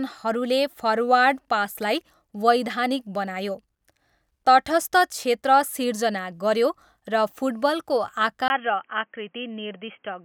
forward पासलाई वैधानिक बनायो, तटस्थ क्षेत्र सिर्जना गऱ्यो र फुटबलको आकार र आकृति निर्दिष्ट